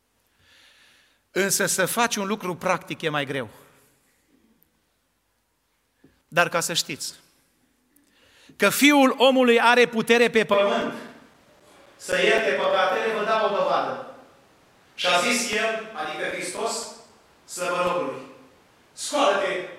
Însă să faci un lucru practic e mai greu. Dar ca să știți că Fiul omului are putere pe pământ să ierte păcatele, vă dau o dovadă. Și a zis El, adică Hristos, slăbănogului, scoală-te